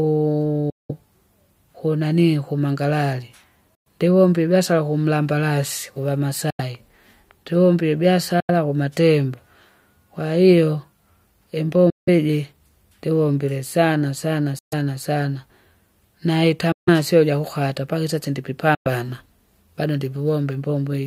Ku- kunanii kumangalale, ndivomba ibiasara kumlambarasi kuvamasai, ndivomba ibiasara kumatembo. Kwahiyo, imbombo iji, ndivombile sana sana sana sana, naitamaa sio jakukata paka isasa ndipipambana, bado ndipuvomba imbombo